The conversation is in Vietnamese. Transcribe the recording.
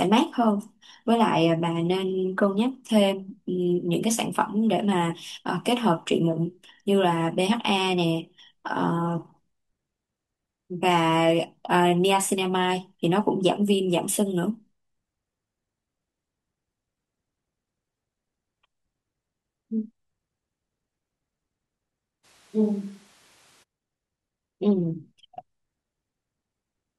mát hơn với lại ờ, bà nên cân nhắc thêm ừm, những cái sản phẩm để mà ờ, kết hợp trị mụn như là BHA nè ờ, và uh, niacinamide thì nó cũng giảm viêm giảm sưng nữa ừ ừ